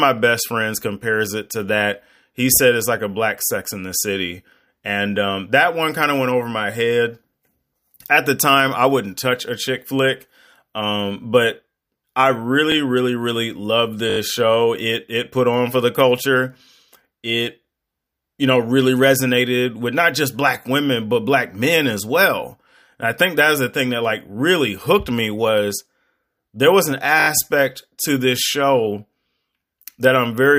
my best friends compares it to that. He said it's like a black Sex in the City, and um, that one kind of went over my head. At the time, I wouldn't touch a chick flick um, but I really, really, really love this show. It it put on for the culture. It, you know, really resonated with not just black women, but black men as well. And I think that's the thing that like really hooked me was there was an aspect to this show that I'm very